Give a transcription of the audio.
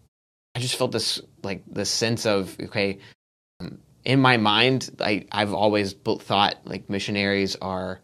I just felt this, like, this sense of okay. Um, in my mind, I, I've always thought like missionaries are